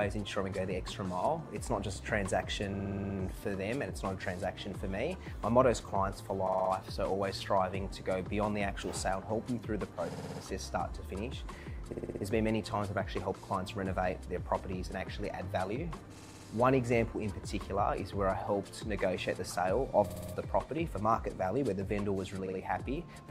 ensuring we go the extra mile. It's not just a transaction for them and it's not a transaction for me. My motto is clients for life, so always striving to go beyond the actual sale and help them through the process start to finish. There's been many times I've actually helped clients renovate their properties and actually add value. One example in particular is where I helped negotiate the sale of the property for market value where the vendor was really happy, but